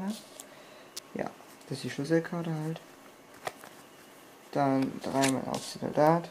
Ja, das ist die Schlüsselkarte halt. Dann dreimal Aufziehsoldat.